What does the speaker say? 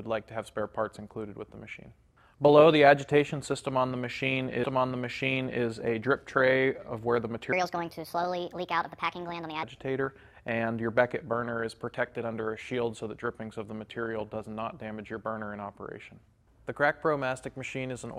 like to have spare parts included with the machine. Below the agitation system on the machine is a drip tray of where the material is going to slowly leak out of the packing gland on the agitator and your Beckett burner is protected under a shield so that drippings of the material does not damage your burner in operation. The Crack Pro mastic machine is an